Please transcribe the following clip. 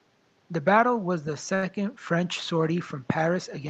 The battle was the second French sortie from Paris against